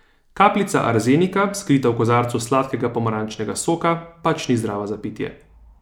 Kapljica arzenika, skrita v kozarcu sladkega pomarančnega soka, pač ni zdrava za pitje.